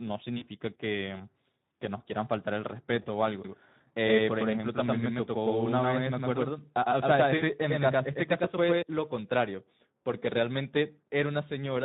no significa que, que nos quieran faltar el respeto o algo. Eh, por ejemplo, también me tocó una vez, me acuerdo, ah, ah, o sea, este, en el caso, este caso fue lo contrario, porque realmente era una señora